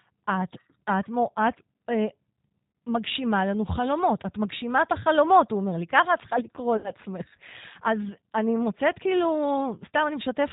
את, את, את, את אה, מגשימה לנו חלומות. את מגשימה את החלומות, הוא אומר לי, ככה את צריכה לקרוא לעצמך. אז אני מוצאת כאילו, סתם אני משתפת